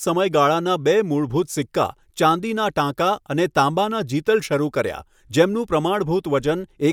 સમયગાળાના બે મૂળભૂત સિક્કા ચાંદીના ટાંકા અને તાંબાના જિતલ શરૂ કર્યા જેમનું પ્રમાણભૂત વજન